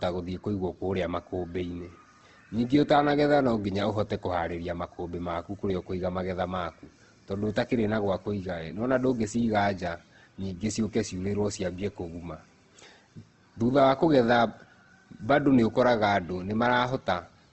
gũthiĩ kũigwo kũrĩa makũmbi-inĩ. Ningĩ ũtanagetha nonginya ũhote kũharĩria makũmbĩ maku kũrĩa ũkũiga magetha maku. Tondũ ũtakĩrĩ nagwakuiga-ĩ nĩwona ndũngĩciga nja ningĩ cĩũke ciũrĩrwo ciambie kũgũma. Thutha wa kũgetha mbandu nĩũkoraga andũ nĩmarahota